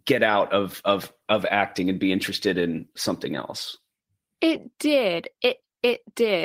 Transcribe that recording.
get out of of of acting and be interested in something else. It did. It it did